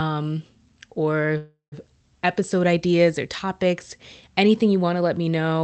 um, or episode ideas or topics, anything you want to let me know.